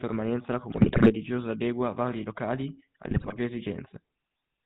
permanenza la comunità religiosa adegua vari locali alle proprie esigenze.